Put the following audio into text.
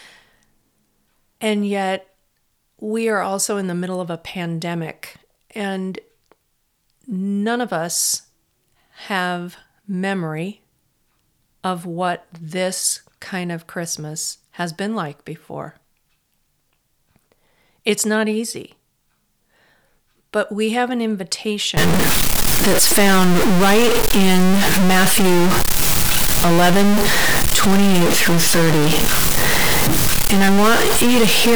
And yet we are also in the middle of a pandemic and none of us have memory of what this kind of Christmas has been like before. It's not easy. But we have an invitation that's found right in Matthew 11, 28 through 30. And I want you to hear